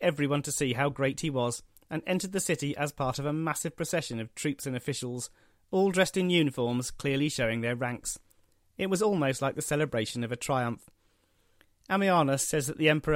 everyone to see how great he was and entered the city as part of a massive procession of troops and officials, all dressed in uniforms clearly showing their ranks. It was almost like the celebration of a triumph. Ammianus says that the emperor